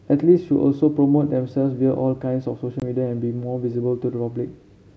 athletes should also promote themselves via all kinds of social media and be more visible to the public